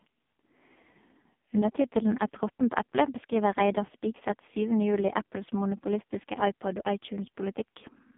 Under tittelen "Et råttent eple" beskriver Reidar Spigseth syvende juli Apples monopolistiske iPod- og iTunes-politikk.